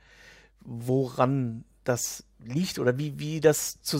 woran das liegt oder wie, wie das